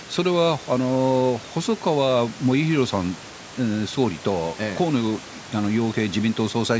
それは、あの、細川茂弘さん総理と河野、ええ、あの洋平自民党総裁